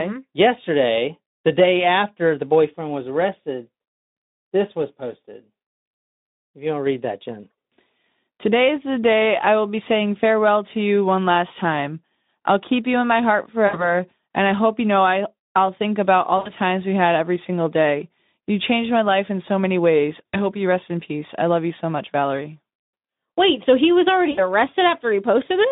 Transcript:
Mm-hmm. Yesterday, the day after the boyfriend was arrested, this was posted. If you don't read that, Jen. Today is the day I will be saying farewell to you one last time. I'll keep you in my heart forever, and I hope you know I, I'll think about all times we had every single day. You changed my life in so many ways. hope you rest in peace. I love you so much, Valerie. Wait, so he was already arrested after he posted